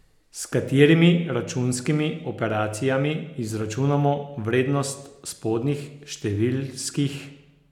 S katerimi računskimi operacijami izračunamo vrednost spodnjih številskih